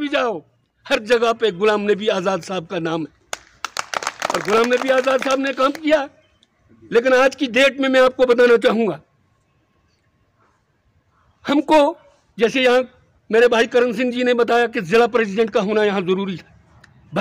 भी जाओ हर जगह पे गुलाम नबी आज़ाद साहब का नाम है और गुलाम नबी आज़ाद साहब ने काम किया लेकिन आज की डेट में मैं आपको बताना चाहूँगा हमको जैसे यहाँ मेरे भाई करण सिंह जी ने बताया कि ज़िला प्रेसिडेंट का होना यहाँ ज़रूरी है